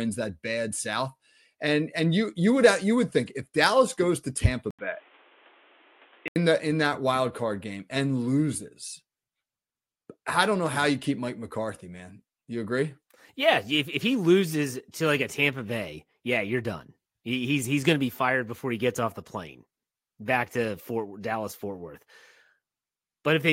wins that bad South. And and you you would you would think if Dallas goes to Tampa Bay in the in that wild card game and loses, I don't know how you keep Mike McCarthy, man. You agree? Yeah, if, if he loses to like a Tampa Bay, yeah, you're done. He, he's he's going to be fired before he gets off the plane back to Fort Dallas Fort Worth. But if they